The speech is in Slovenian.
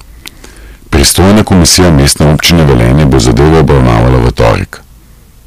Pristojna komisija Mestne občine Velenje bo zadevo obravnavala v torek.